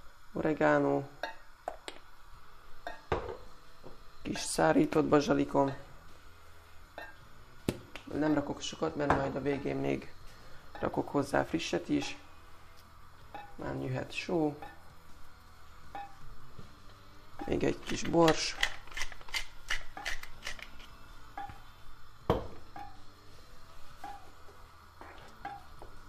oregánó, kis szárított bazsalikom. Nem rakok sokat, mert majd a végén még rakok hozzá frisset is. Már nyűhet só. Még egy kis bors.